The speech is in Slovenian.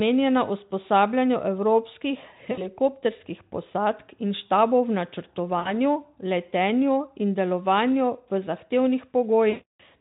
namenjena usposabljanju evropskih helikopterskih posadk in štabov v načrtovanju, letenju in delovanju v zahtevnih pogojih